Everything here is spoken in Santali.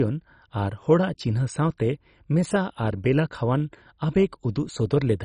ᱡᱤᱭᱚᱱ ᱟᱨ ᱦᱚᱲᱟᱜ ᱪᱤᱱᱦᱟᱹ ᱥᱟᱣᱛᱮ ᱢᱮᱥᱟ ᱟᱨ ᱵᱮᱞᱟᱠᱷᱟᱣᱟᱱ ᱟᱵᱮᱜ ᱩᱫᱩᱜᱥᱚᱫᱚᱨ ᱞᱮᱫᱟᱭ